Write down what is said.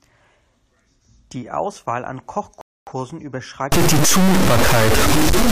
Die Auswahl an Kochkursen überschreitet die Zumutbarkeit.